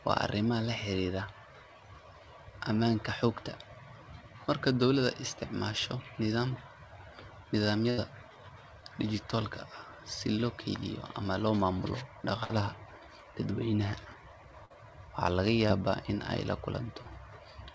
waa arrimaha la xiriira ammaanka xogta. Marka dowladda isticmaasho nidaamyada dijitaalka ah si loo keydiyo ama loo maamulo dhaqaalaha dadweynaha, waxaa laga yaabaa in ay la kulanto